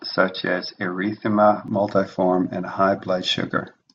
such as erythema multiforme and high blood sugar.